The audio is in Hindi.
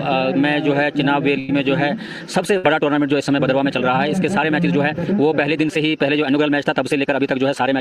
uh, में जो है चिनाव वैली में जो है सबसे बड़ा टूर्नामेंट जो इस समय बदरवा में चल रहा है इसके सारे मैचेस जो है वो पहले दिन से ही पहले जो एनुग्रल मैच था तब से लेकर अभी तक जो है सारे मैचेस लाइव